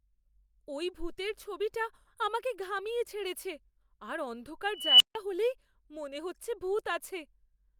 ওই ভূতের ছবিটা আমাকে ঘামিয়ে ছেড়েছে আর অন্ধকার হলেই মনে হচ্ছে ভূত আছে!